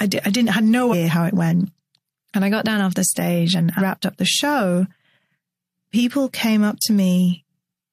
I, d- I didn't had no idea how it went. And I got down off the stage, and wrapped up the show, people came up to me